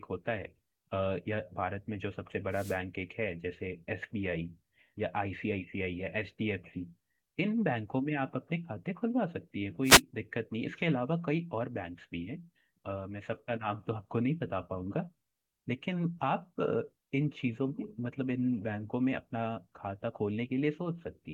होता है अ, या भारत में जो सबसे बड़ा बैंक एक है जैसे एसबीआई या आईसीआईसीआई या एचडीएफसी इन बैंकों में आप अपने खाते खुलवा सकती है कोई दिक्कत नहीं इसके अलावा कई और बैंक्स भी हैं अ, मैं सबका नाम तो आपको नहीं बता पाऊंगा लेकिन आप अ, इन चीजों में मतलब इन बैंकों में अपना खाता खोलने के लिए सोच सकती